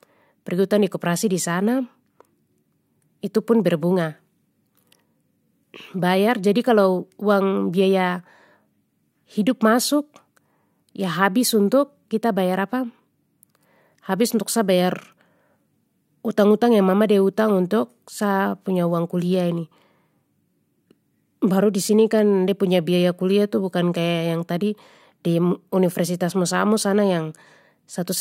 Pergi hutang di koperasi disana, itu pun berbunga. Bayar jadi kalau uang biaya hidup masuk, ya habis untuk kita bayar habis untuk sa bayar, utang utang yang mama de utang untuk sa punya uang kuliah ini. Baru disini kan de punya biaya kuliah tu bukan kaya yang tadi di universitas musamus sana yang satu